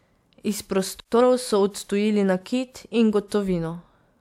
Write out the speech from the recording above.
Iz prostorov so odtujili nakit in gotovino.